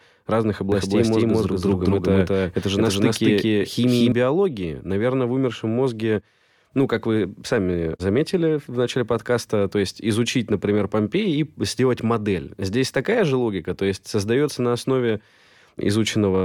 разных областей мозга с друг другом, это, это же на стыке химии и биологии. Наверное, в умершем мозге ну, как вы сами заметили в начале подкаста, то есть изучить, например, Помпеи и сделать модель. Здесь такая же логика, то есть создается на основе изученного